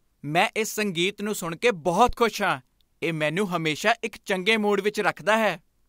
ਮੈਂ ਇਸ ਸੰਗੀਤ ਨੂੰ ਸੁਣ ਕੇ ਬਹੁਤ ਖੁਸ਼ ਹਾਂ। ਇਹ ਮੈਨੂੰ ਹਮੇਸ਼ਾ ਇੱਕ ਚੰਗੇ ਮੂਡ ਵਿੱਚ ਰੱਖਦਾ ਹੈ।